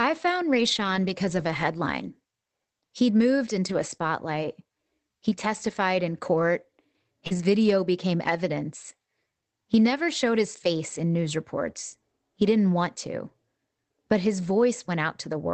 I found Rayshawn because of a headline. He'd moved into a spotlight. He testified in court. His video became evidence. He never showed his face in news reports. He didn't want to. But his voice went out to the